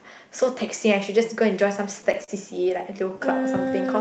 so taxing I should just go and join some slack C_C_A like L_E_O club or something cause